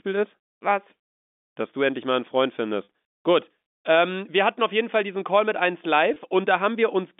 ist? Was? Dass du endlich mal einen Freund findest. Gut. Ähm, wir hatten auf jeden Fall diesen Call mit 1 live und da haben wir uns